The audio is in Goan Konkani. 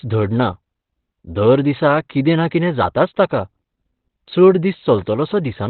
धड ना, दर दिसा कितें ना कितें जाताच ताका, चड दीस चलतसो दिसना